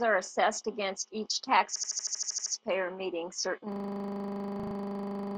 are assessed against each taxpayer meeting certain